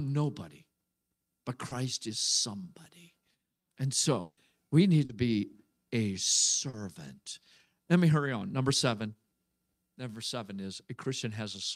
nobody, but Christ is somebody. And so, we need to be a servant. Let me hurry on. Number seven. Number seven is a Christian has a